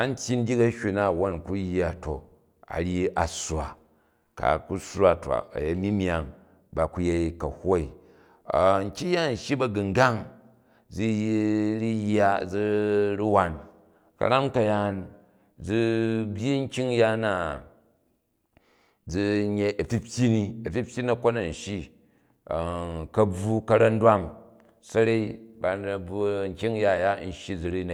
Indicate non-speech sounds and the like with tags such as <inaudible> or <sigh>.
an tyyi ndijik a̱hwu na wwon n ku yya to, a̱ ryi, a sswa. Ku a ku sswa ayemi myang ba ku yei kahwai. <hesitation> nkyang ya n shyi ba̱gu̱nga̱ng zi ru̱ yya, zi ru̱ wai karam kayaan zi byyi nkijang ya na zin yei apyipyyi ni, a̱pyi pyyi na̱kon an shyi, <hesitation> ka̱bvwu, ka̱ra̱n dwam sa̱ru ba na bvo, nkyang ya aya n shyi zi ru̱ na̱